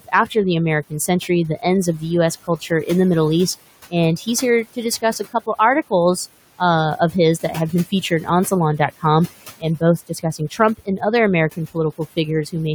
After the American Century The Ends of the U.S. Culture in the Middle East. And he's here to discuss a couple articles uh, of his that have been featured on Salon.com, and both discussing Trump and other American political figures who may